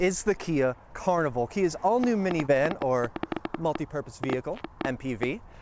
is the Kia Carnival, Kia's all new minivan or multi-purpose vehicle, MPV.